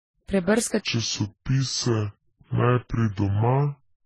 Prebrska časopise, najprej doma,